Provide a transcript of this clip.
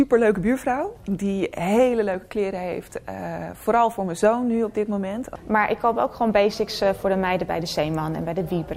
superleuke buurvrouw die hele leuke kleren heeft. Eh, vooral voor mijn zoon nu op dit moment. Maar ik koop ook gewoon basics eh, voor de meiden bij de Zeeman en bij de Vibra.